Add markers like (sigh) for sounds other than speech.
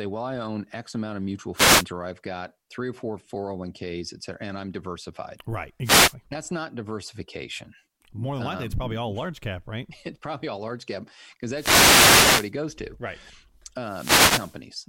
well, I own X amount of mutual funds or I've got three or four 401ks, et cetera, and I'm diversified. Right, exactly. That's not diversification. More than likely, um, (laughs) it's probably all large cap, right? It's probably all large cap because that's usually what everybody goes to. Right um, big companies,